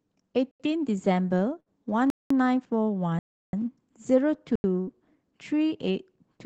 eighteen December one nine four one zero two three eight